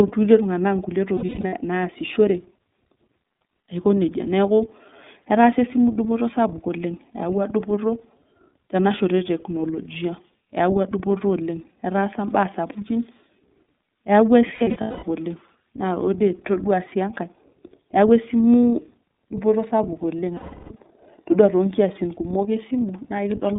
kulie tunganak inkulie tokitin naasishore aiko nejia. Neeku etaasa esimu dupoto sapuk oleng', eyawua dupoto tenashoto eteknologia. Eawua dupoto oleng' etaasa imbaa sapukin, eeuwua esiai sapuk oleng' naa ore todua sii enkae, eawua esimu dupoto sapuk oleng' todua toonkiasin kumok esimu nidol